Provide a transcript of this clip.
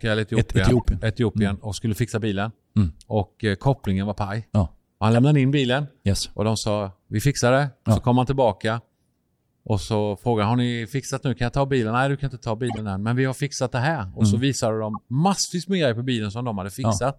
eller Etiopien. Etiopien. Etiopien mm. och skulle fixa bilen. Mm. Och eh, kopplingen var paj. Ja. Han lämnade in bilen yes. och de sa vi fixar det. Ja. Så kom han tillbaka och så frågar har ni fixat nu? Kan jag ta bilen? Nej, du kan inte ta bilen än. Men vi har fixat det här. Och så mm. visade de massvis med grejer på bilen som de hade fixat.